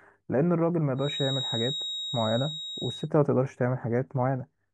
لأن الراجل ما يقدرش يعمل حاجات معينة والست ما تقدرش تعمل حاجات معينة